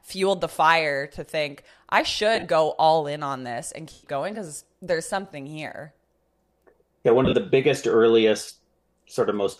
fueled the fire to think I should go all in on this and keep going cuz there's something here? Yeah, one of the biggest earliest sort of most